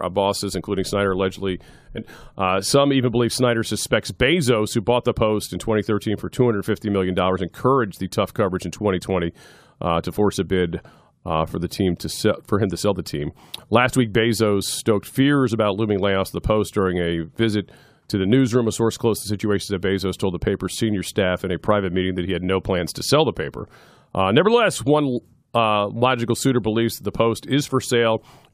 uh, bosses, including Snyder, allegedly Uh, some even believe Snyder suspects Bezos, who bought the Post in 2013 for $250 million, encouraged the tough coverage in 2020 uh, to force a bid. Uh, for the team to sell, for him to sell the team. Last week, Bezos stoked fears about looming layoffs of the Post during a visit to the newsroom. A source close to the situation said Bezos told the paper's senior staff in a private meeting that he had no plans to sell the paper. Uh, nevertheless, one uh, logical suitor believes that the post is for sale